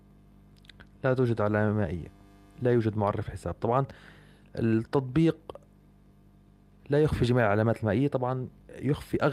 لا توجد علامة مائية لا يوجد معرف حساب طبعا التطبيق لا يخفي جميع العلامات المائية طبعا يخفي